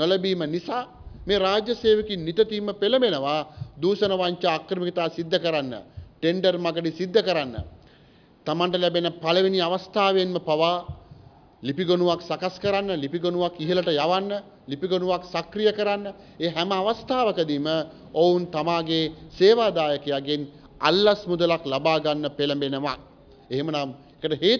නොලැබීම නිසා මේ රාජ්‍ය සේවකින් නිතතීම පෙළඹෙනවා දූෂණ වංචා අක්‍රමිකතා සිද්ධ කරන්න, ටෙන්ඩර් මගදී සිද්ධ කරන්න. තමන්ට ලැබෙන පළවෙනි අවස්ථාවෙන්ම පවා ලිපිගොනුවක් සකස් කරන්න ලිපිගොනුවක් ඉහලට යවන්න ලිපිගොනුවක් සක්‍රිය කරන්න ඒ හැම අවස්ථාවකදීම ඔවුන් තමාගේ සේවාදායකයාගෙන් අල්ලස් මුදලක් ලබාගන්න පෙළඹෙනවා. එහෙමනම් එකට හේතුව